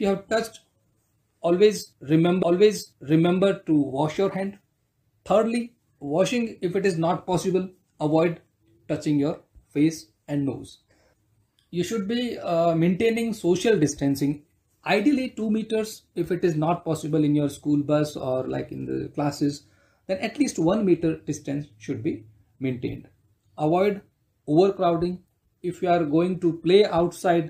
you have touched always remember to wash your hand thirdly washing if it is not possible avoid touching your face and nose you should be uh, maintaining social distancing ideally two meters if it is not possible in your school bus or like in the classes then at least one meter distance should be maintained avoid overcrowding if you are going to play outside